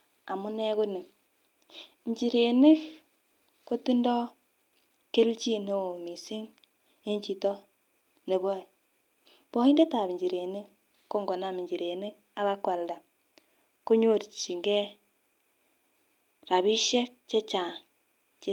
amunee konii inchirenik kotindo keljin neo missing en chito neboe. Boindetab inchirenik ko ngonam inchirenik abakwalda konyorchigee rabishek chechang